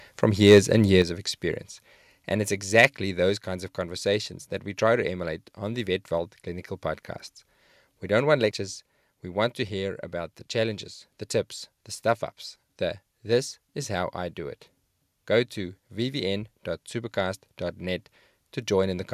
from years and years of experience. And it's exactly those kinds of conversations that we try to emulate on the VetVault clinical podcasts. We don't want lectures, we want to hear about the challenges, the tips, the stuff ups, the this is how I do it. Go to vvn.supercast.net to join in the